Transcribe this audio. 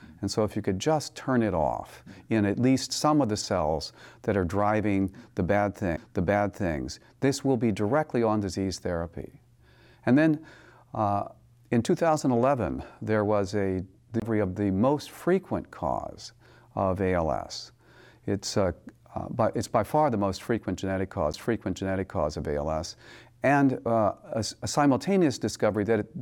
And so if you could just turn it off in at least some of the cells that are driving the bad things, this will be directly on disease therapy. And then uh, in 2011, there was a the discovery of the most frequent cause of ALS. It's, uh, uh, by, it's by far the most frequent genetic cause of ALS. And uh, a, a, simultaneous discovery that,